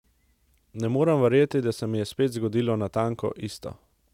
Ne morem verjeti, da se mi je spet zgodilo natanko isto.